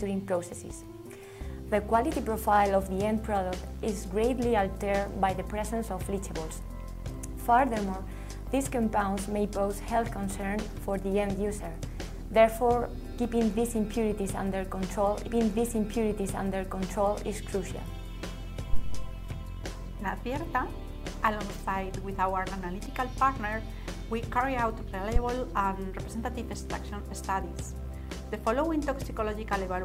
processes. The quality profile of the end product is greatly altered by the presence of leachables. Furthermore, these compounds may pose health concerns for the end user. Therefore, keeping these impurities under control is crucial. Azierta, alongside with our analytical partner, we carry out reliable and representative extraction studies. The following toxicological